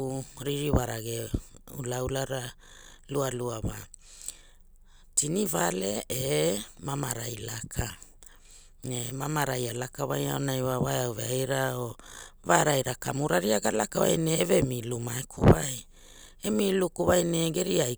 ririwa rage ulaulara ulalua wa, tini vale e mamarai laka ne mamara a laka wai auna wa wa eau veaira or varaira kamura rio gave laka wai ne eve mluku mae ku wai e miluku wai ne geriai